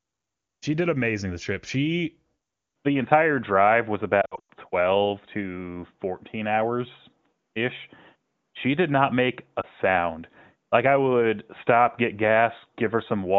She did amazing the trip. She, the entire drive was about 12 to 14 hours ish. She did not make a sound. Like I would stop, get gas, give her some